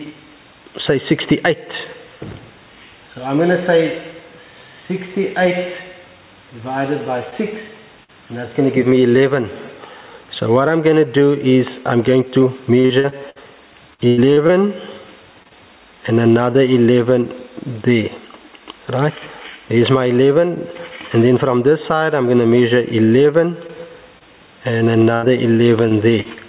say 68. So I'm going to say 68 divided by 6, and that's going to give me 11. So what I'm going to do is I'm going to measure 11 and another 11 D right here's my 11 and then from this side I'm going to measure 11 and another 11 there